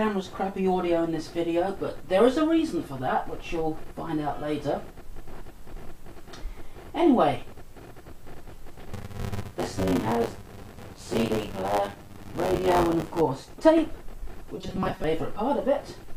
camera's crappy audio in this video, but there is a reason for that, which you'll find out later. Anyway, this thing has CD player, radio, and of course tape, which is my favourite part of it.